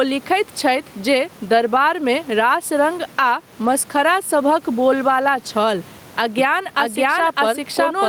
लिखैत छथि जे दरबारमे रास रङ्ग आ मसखरा सभक बोलबाला छल आ ज्ञान आ शिक्षा पर कोनो ध्यान